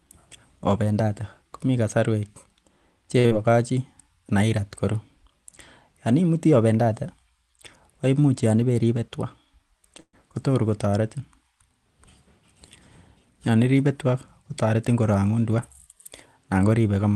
obendote komii kasorwek chebokochi anan irat koru. Yoon imutii obendote ko imuche Yoon iperibe tua kotokor kotoretin Yoon iribe tua kotoretin korong'un tua anan ko ribe